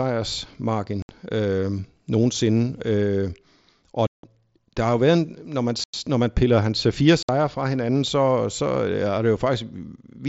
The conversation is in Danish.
sejrsmargin øh, nogensinde. Øh, og der har jo været en, når man, når man piller hans øh, fire sejre fra hinanden, så, så er øh, det jo faktisk